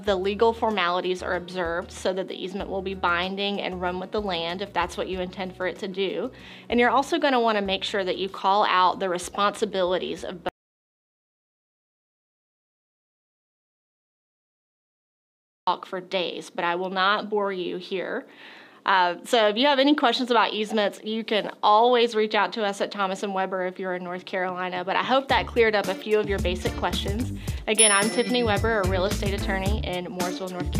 the legal formalities legalities are observed so that the easement will be binding and run with the land if that's what you intend for it to do. And you're also going to want to make sure that you call out the responsibilities of talk for days, but I will not bore you here. Uh, so if you have any questions about easements, you can always reach out to us at Thomas and Webber if you're in North Carolina. But I hope that cleared up a few of your basic questions. Again, I'm Tiffany Webber, a real estate attorney in Mooresville, North